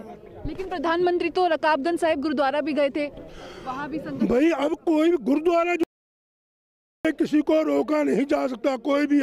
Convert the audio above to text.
था लेकिन प्रधानमंत्री तो रकाबगंज साहिब गुरुद्वारा भी गए थे वहाँ भी भाई अब कोई भी गुरुद्वारा जो पे किसी को रोका नहीं जा सकता कोई भी